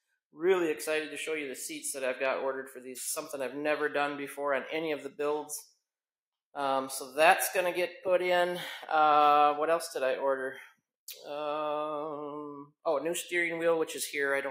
Really excited to show you the seats that I've got ordered for these. Something I've never done before on any of the builds. Um, so that's going to get put in. Uh, what else did I order? Um, oh, new steering wheel, which is here. I don't